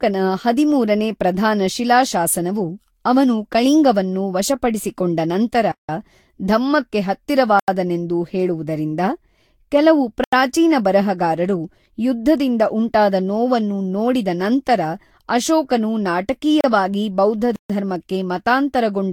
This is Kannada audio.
ಹದಿಮೂರನೇ ಪ್ರಧಾನ ಶಿಲಾಶಾಸನವು ಅವನು ಕಳಿಂಗವನ್ನು ವಶಪಡಿಸಿಕೊಂಡ ನಂತರ ಧಮ್ಮಕ್ಕೆ ಹತ್ತಿರನಾದನೆಂದು ಹೇಳುವುದರಿಂದ, ಕೆಲವು ಪ್ರಾಚೀನ ಬರಹಗಾರರು ಯುದ್ಧದಿಂದ ಉಂಟಾದ ನೋವನ್ನು ನೋಡಿದ ನಂತರ ಅಶೋಕನು ನಾಟಕೀಯವಾಗಿ ಬೌದ್ಧಧರ್ಮಕ್ಕೆ ಮತಾಂತರಗೊಂಡನೆಂದು